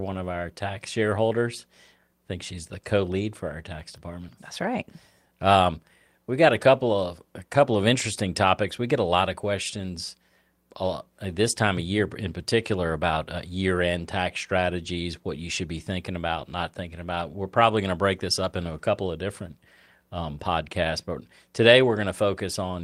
one of our tax shareholders. I think she's the co-lead for our tax department. That's right. Um, we got a couple of a couple of interesting topics. We get a lot of questions uh, this time of year, in particular, about uh, year-end tax strategies, what you should be thinking about, not thinking about. We're probably going to break this up into a couple of different um, podcast. But today we're going to focus on